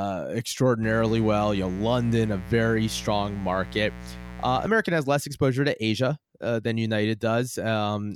extraordinarily well. You know, London, a very strong market. American has less exposure to Asia than United does. Um,